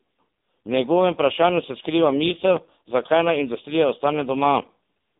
V njegovem vprašanju se skriva misel, zakaj naj industrija ostane doma.